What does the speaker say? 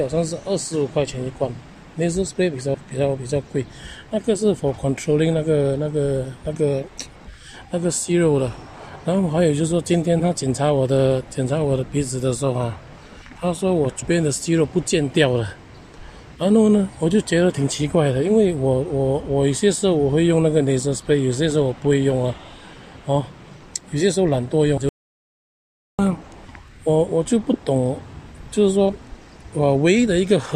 好像是二十五块钱一罐，nasal spray 比较比较比较贵。那个是 for controlling 那个那个那个那个肌肉的。然后还有就是说，今天他检查我的检查我的鼻子的时候啊，他说我左边的肌肉不见掉了。然后呢，我就觉得挺奇怪的，因为我我我有些时候我会用那个 Nasal Spray，有些时候我不会用啊，哦，有些时候懒惰用就呢，我我就不懂，就是说，我唯一的一个合